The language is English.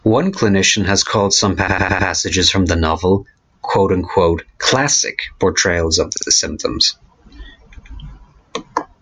One clinician has called some passages from the novel "classic" portrayals of the symptoms.